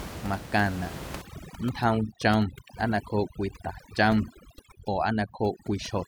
macaⁿnaꞌ nntjoom chom aa nacjooꞌ cwii tachom oo aa nacjooꞌ cwii